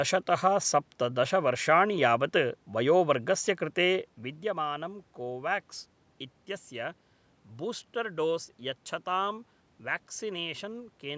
सप्तदशवर्षाणि यावत् वयोवर्गस्य कृते विद्यमानं कोवाक्स् इत्यस्य बूस्टर् डोस् यच्छतां व्याक्सिनेषन्